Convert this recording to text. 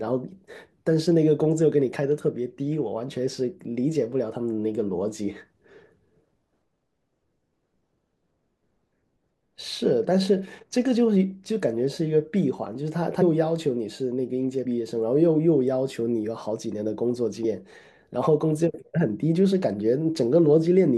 然后但是那个工资又给你开的特别低，我完全是理解不了他们的那个逻辑。是，但是这个就是就感觉是一个闭环，就是他他又要求你是那个应届毕业生，然后又又要求你有好几年的工作经验，然后工资又很低，就是感觉整个逻辑链你